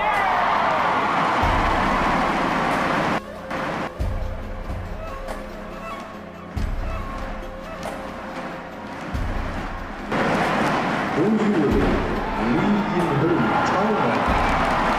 菲律宾、越南、印度、柬埔寨、